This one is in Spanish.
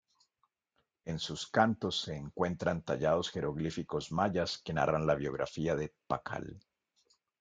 En sus cantos se encuentran tallados jeroglíficos mayas que narran la biografía de Pakal.